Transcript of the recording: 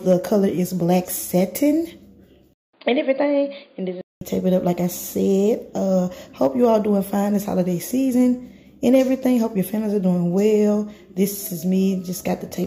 the color is black satin and everything. And this is me taping up, like I said. Uh, hope you all doing fine this holiday season and everything. Hope your families are doing well. This is me, just got the tape